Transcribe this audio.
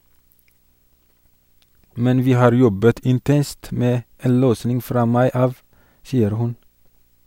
Men vi har jobbet intenst med en løsning fra mai av, sier hun.